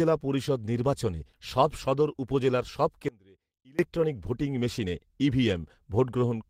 পরিষদ নির্বাচনে সব সদর উপজেলার সব ইলেক্ট্রনিক ভোটিং মেশিনে, ইভিএম, ভোটগ্রহণ